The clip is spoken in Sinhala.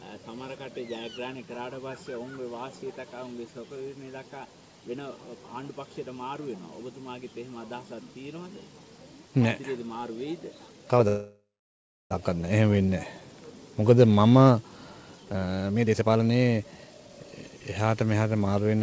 සමරකට ජයග්‍රහණය කරාට පස්සේ ඔවුන්ගේ වාසිය දක්වා ඔවුන්ගේ සොකවිමේ දක්වා වෙන ආණ්ඩු පක්ෂයට මාරු වෙනවා. ඔබතුමාගේ එහෙම අදහසක් තියෙනවද? නෑ. මාරු වෙයිද? කවදක්වත් නැහැ. එහෙම වෙන්නේ නැහැ. මොකද මම මේ දේශපාලනේ එහාට මෙහාට මාරු වෙන්න